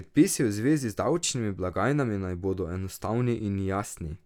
Predpisi v zvezi z davčnimi blagajnami naj bodo enostavni in jasni.